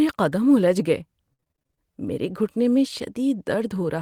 قدم الجھ گئے۔ میرے گھٹنے میں شدید درد ہو